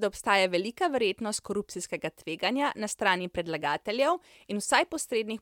da obstaja velika verjetnost korupcijskega tveganja na strani predlagateljev in vsaj posrednih